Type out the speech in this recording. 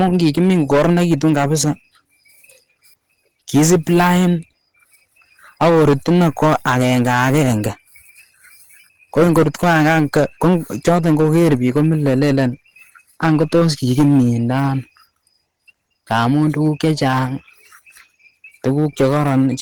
kikimin ko korononekitun kabisa kisip lain akorut inee ko angenge ko ngorut ko angenge ngenge ko choton ngoger biik ko mile lelen any kotos kikiminda ano, ngamun tuguk chechang ii tuguk che koron che